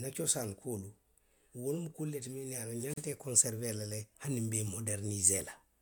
nna cosaani kuolu. wolu mu kuulu le ti minnu ye a loŋ ko i ňanta i konseriwee la le hani nbe i modeeriniisee la.